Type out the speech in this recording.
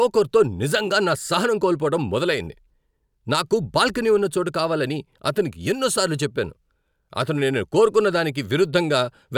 బ్రోకర్తో నిజంగా నా సహనం కోల్పోవడం మొదలయింది. నాకు బాల్కనీ ఉన్న చోటు కావాలని అతనికి ఎన్నో సార్లు చెప్పాను. అతను నేను కోరుకున్నదానికి విరుద్ధంగా